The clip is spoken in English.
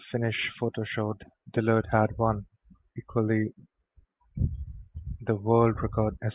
finish photo showed Dillard had won, equalling the World record as